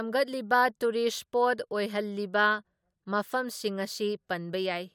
ꯁꯦꯝꯒꯠꯂꯤꯕ tourist spot ꯑꯣꯏꯍꯜꯂꯤꯕ ꯃꯐꯝꯁꯤꯡ ꯑꯁꯤ ꯄꯟꯕ ꯌꯥꯏ꯫